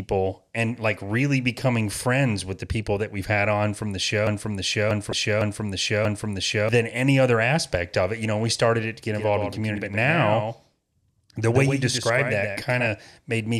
people and like really becoming friends with the people that we've had on from show than any other aspect of it. You know, we started it to get involved in community, but now the way you described that kind of made me